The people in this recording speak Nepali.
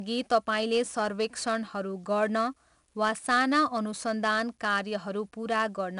लागि तपाईँले सर्वेक्षणहरू गर्न वा साना अनुसन्धान कार्यहरू पुरा गर्न